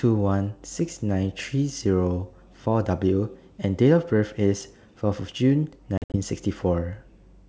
two one six nine three Zero four W and Date of birth IS Fourth June nineteen sixty four